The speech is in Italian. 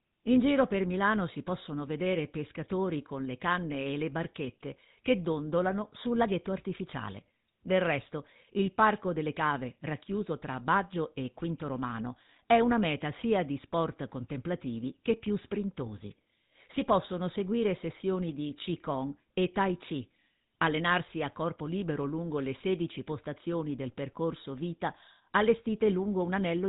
In giro per Milano si possono vedere pescatori con le canne e le barchette che dondolano sul laghetto artificiale. Del resto, il Parco delle Cave, racchiuso tra Baggio e Quinto Romano, è una meta sia di sport contemplativi che più sprintosi. Si possono seguire sessioni di Qi Kong e Tai Chi, allenarsi a corpo libero lungo le 16 postazioni del percorso vita allestite lungo un anello